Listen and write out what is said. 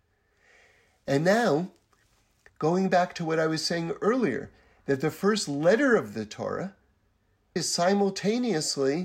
And now, going back to what I was saying earlier, that the first letter of the Torah is simultaneously